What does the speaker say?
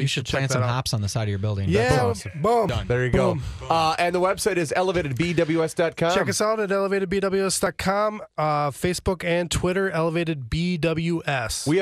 you, you should, should plant some hops on the side of your building. Yeah, awesome. boom. Done. There you boom. go. Uh, and the website is elevatedbws.com. Check us out at elevatedbws.com, uh, Facebook and Twitter, elevatedbws. We